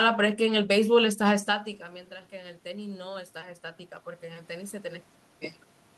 mala, pero es que en el béisbol estás estática, mientras que en el tenis no estás estática, porque en el tenis se tenés.